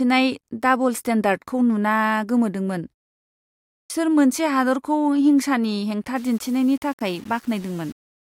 दिन्थिनाय डाबोल स्टेन्डार्डखौ नुना गोमोदोंमोन, बिसोर मोनसे हादोरखौ हिंसानि हेंथा दिन्थिनायनि थाखाय बाख्नायदोंमोन